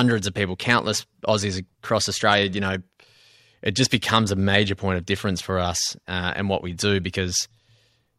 hundreds of people, countless Aussies across Australia, you know, it just becomes a major point of difference for us uh, and what we do because,